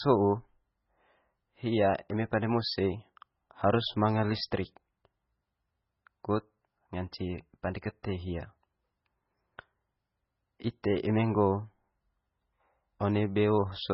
ho'o hia eme pande mose harus manga listrik kut ngance pande kete hia ite eme nggo one beo sot